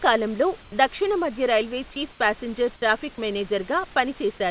కాలంలో, దక్షిణ మధ్య railway chief passenger traffic manager గా, పని చేశారు.